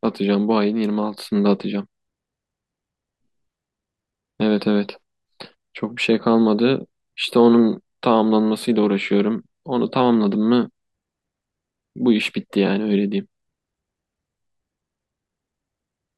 atacağım. Bu ayın 26'sında atacağım. Evet evet. Çok bir şey kalmadı. İşte onun tamamlanmasıyla uğraşıyorum. Onu tamamladım mı bu iş bitti yani öyle diyeyim.